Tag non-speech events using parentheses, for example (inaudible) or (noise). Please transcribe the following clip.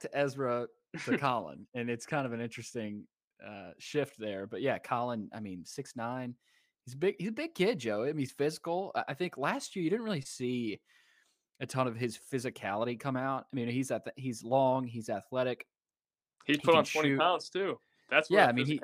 to Ezra to (laughs) Colin, and it's kind of an interesting uh, shift there. But yeah, Colin. I mean, six nine. He's big. He's a big kid, Joe. I mean, he's physical. I think last year you didn't really see a ton of his physicality come out. I mean, he's at the, he's long. He's athletic. He put on twenty shoot. pounds too. That's where yeah, I mean, physicality